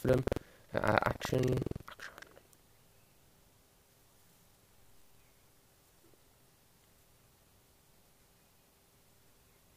for them. Uh, action,